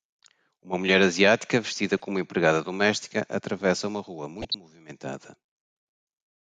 Uma mulher asiática vestida como empregada doméstica atravessa uma rua muito movimentada.